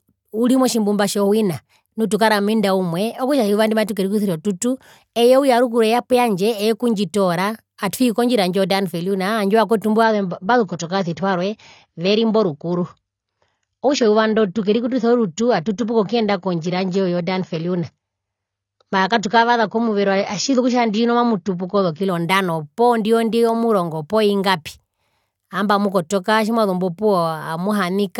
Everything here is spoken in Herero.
uri motjimbumba tjo wina nu tukara munda umwe okutja eyuva ndimatukerikuturisa otutu eye uya rukuru eya poyandje ekundjitoora atwii kondjira ndjo yo daan viljoen handje ovakwetu mbo mbazuko tokaasi twarwe veri mborukuru okutja eyuva ndo tukerikuturisa otutu atutupuka okuyenda ko kondjira ndjo yo daan viljoen mara katukavasa komuvero atjizu kutjandino mamutupuka ozokilo ndano poo ndinondi omurongo poo ingapi hamba amukotoka tjimwazumbo opuwo amuhanika